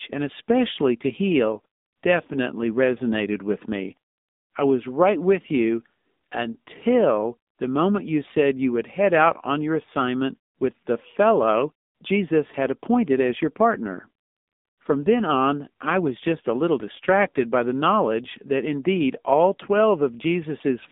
and especially to heal, definitely resonated with me. I was right with you until the moment you said you would head out on your assignment with the fellow Jesus had appointed as your partner. From then on, I was just a little distracted by the knowledge that indeed all twelve of Jesus'